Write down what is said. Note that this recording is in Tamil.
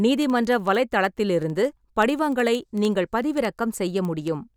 நீதிமன்ற வலைத்தளத்திலிருந்து படிவங்களை நீங்கள் பதிவிறக்கம் செய்ய முடியும்.